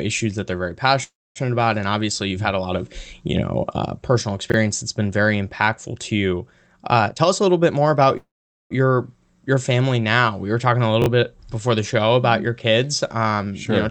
issues that they're very passionate about, and obviously you've had a lot of you know uh, personal experience that's been very impactful to you. Uh, tell us a little bit more about your your family now. We were talking a little bit before the show about your kids. Um, sure. You know,